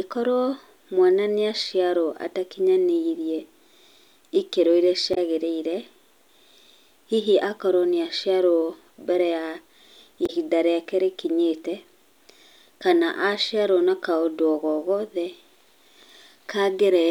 Angĩkorwo mwana nĩ aciarwo atakinyanĩirie ikĩro irĩa ciagĩrĩire, hihi akorwo nĩ aciarwo ihinda rĩake rĩtakinyĩte, kana aciarwo na kaũndũ o gogothe, kangĩrehe